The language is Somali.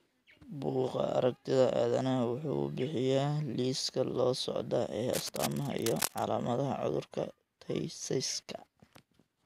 Bugaa aragtida aDdanaha wuxuu bixiyaa liiska soo socda ee astamaha iyo calaamadaha cudurka Tay Sachska.